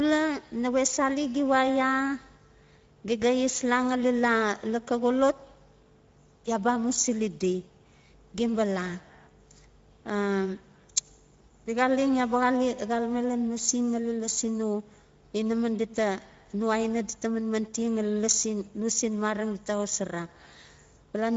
bula, nawe sa legiwa ya ge ga es la